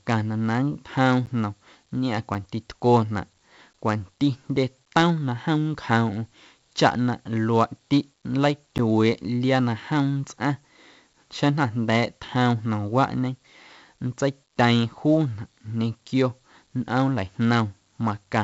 macaⁿnaꞌ na nntjoom jnom nntꞌiaⁿꞌaⁿ cwanti tconaꞌ, cwanti jndye toom na jom nncjoomꞌm chaꞌ na luaaꞌtiꞌ nleityueeꞌ liaa na jom nntsꞌaⁿ xeⁿ jnda̱ jnda̱a̱ꞌ tjoom jnomwaꞌñe nntseityeeⁿ juunaꞌ ñequio nꞌoom aaleijnom macaⁿnaꞌ